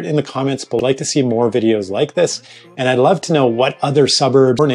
in the comments below like to see more videos like this. And I'd love to know what other suburbs or